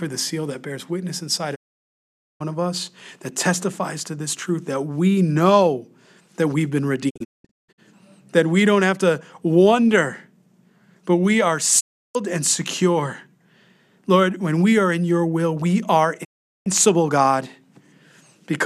the seal that bears witness inside one of us that testifies to this truth that we know that we've been redeemed, that we don't have to wonder, but we are sealed and secure. Lord, when we are in your will, we are invincible, God, because